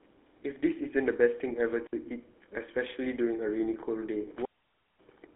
if this isn't the best thing ever to eat especially during a rainy cold day